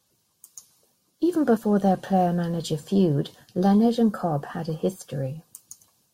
Even before their player-manager feud, Leonard and Cobb had a history.